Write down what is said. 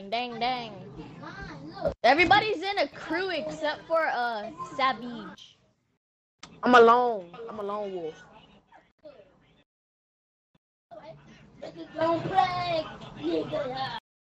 dang dang. Everybody's in a crew except for uh Savage. I'm alone. I'm a lone wolf.